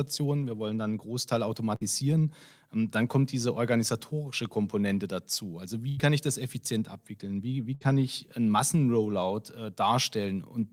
Stationen, wir wollen dann einen Großteil automatisieren, ähm, dann kommt diese organisatorische Komponente dazu. Also wie kann ich das effizient abwickeln? Wie, wie kann ich einen Massenrollout äh, darstellen? Und